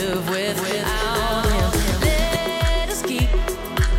with